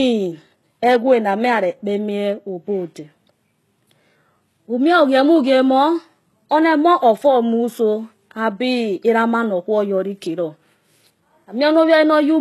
egwe na. nuya re kpemie obode, umie ugosmo ugiemo. onomo. ofurmu. muso abe erama oyolikelo. amie uno uiolinoyu.